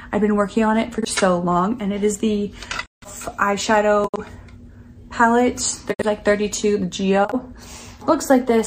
I've been working on it for so long, and it is the e.l.f. eyeshadow palette. There's like 32, the Geo looks like this.